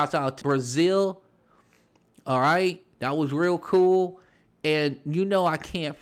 out Brazil. All right, that was real cool. And you know, I can't